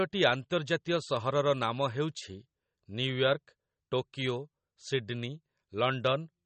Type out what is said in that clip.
ଆନ୍ତର୍ଜାତୀୟ ସହରର ନାମ ହଉଛି ନ୍ୟୁୟର୍କ, ଟୋକିଓ, ସିଡ୍‌ନୀ, ଲଣ୍ଡନ